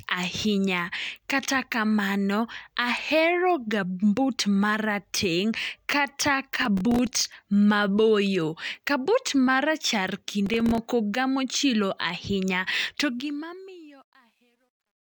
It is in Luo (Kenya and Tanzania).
ahinya. Kata kamano ahero gumboot marateng' kata kabut maboyo. Kabut marachar kinde moko gamo chilo ahinya, to gimamiyo ahero kabut